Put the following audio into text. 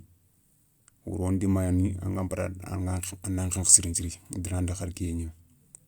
Wouro ndima gnani anga patanti a na khenkhé sirin thiri dinanta har kiyé gnimé